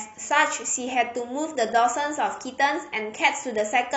such she had to move the dozens of kittens and cats to the second